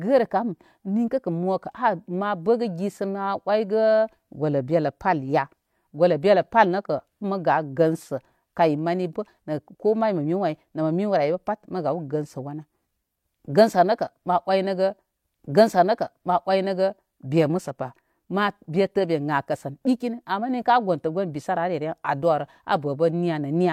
agərə kam ninkə kə mokə ma bə gə gi sə ma oygə golə belə pa alya, belə pa al nəkə ən ma gá gənsə kay mani bə, nə ko may mə mewai nə may mə mewrə aybə pat ma gaw gənsə wanə. Gənsə ar nəkə ma oynə be məsəpa be tə ben ə. kəsən bikini ama ninkə a gontə gon bisara aretəren aduwarə ama bə bən niya nə niya.